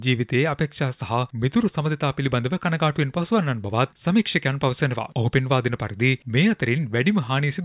ජීවිතයේ අපේක්ෂා සහ මිතුරු සමඳතා පිළිබඳව කනගාටුවෙන් පසුවන්නන් බවත් සමීක්ෂකයන් පවසනවා. ඔහු පෙන්වා දෙන පරිදි මේ අතරින් වැඩිම හානිය